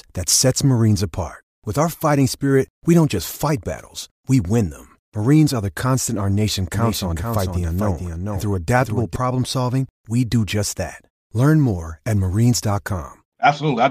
that sets Marines apart. With our fighting spirit, we don't just fight battles, we win them. Marines are the constant our nation counts on to fight the unknown. And through adaptable problem solving, we do just that. Learn more at marines.com. Absolutely, I